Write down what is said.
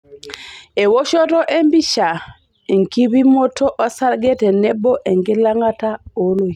Ewoshoto empicha, enkipimoto osarge tenebo enkilang'ata ooloik.